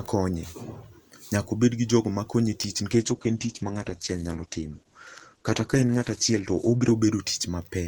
makonye, nyaka obed gi jogo makonye nikech oken tich ma ngato achiel nyalo timo kata ka en ngat achiel to obero bedo tich mapek.